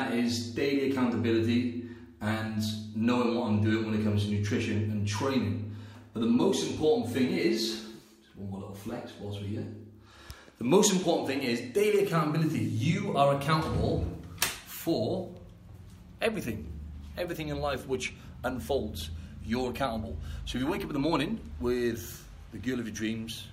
that is daily accountability and knowing what I'm doing when it comes to nutrition and training. But the most important thing is one more little flex whilst we're here. The most important thing is daily accountability. You are accountable for everything, everything in life which unfolds. You're accountable. So if you wake up in the morning with the girl of your dreams,